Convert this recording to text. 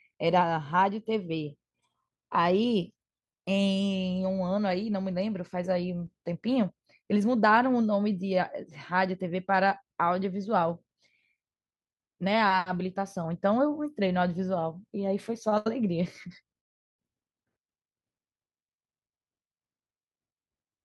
Era rádio e TV. Aí, em um ano aí, não me lembro, faz aí um tempinho, eles mudaram o nome de a- rádio e TV para audiovisual, né? A habilitação. Então eu entrei no audiovisual e aí foi só alegria.